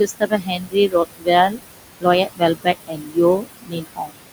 Christopher Henry Rothwell Lloyd Valberg and Yeo Ning Hong